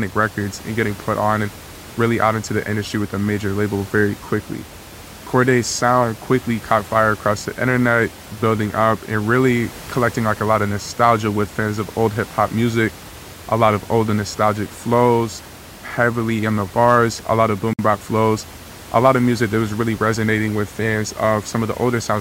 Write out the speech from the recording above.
Records and getting put on and really out into the industry with a major label very quickly. Cordae's sound quickly caught fire across the internet, building up and really collecting like a lot of nostalgia with fans of old hip hop music, a lot of old and nostalgic flows, heavily in the bars, a lot of boom bap flows, a lot of music that was really resonating with fans of some of the older sounds